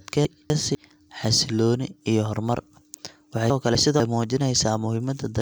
adkeysi, xasillooni, iyo horumar. Waxay sidoo kale muujineysaa muhiimada